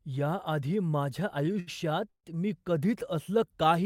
याआधी माझ्या आयुष्यात मी कधीच असलं